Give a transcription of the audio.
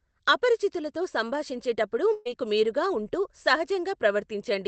అపరిచితులతో సంభాషించేటప్పుడు మీకు మీరుగా ఉంటూ సహజంగా ప్రవర్తించండి.